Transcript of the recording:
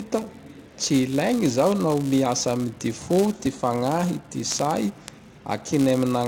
Tsy iligny zao na miasa am ty fo, ty fagnahy, ty say! Akiny